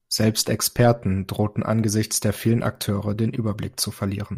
Selbst Experten drohten angesichts der vielen Akteure den Überblick zu verlieren.